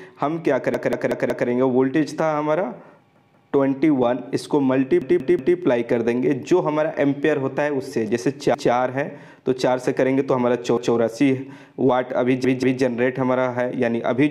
हम क्या करेंगे वोल्टेज था हमारा ट्वेंटी वन इसको मल्टीप्लाई कर देंगे जो हमारा एम्पेयर होता है उससे जैसे चार है तो चार से करेंगे तो हमारा चौरासी वाट अभी जनरेट हमारा है यानी अभी